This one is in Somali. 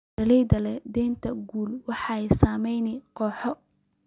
Beeraleyda leh danta guud waxay sameeyaan kooxo.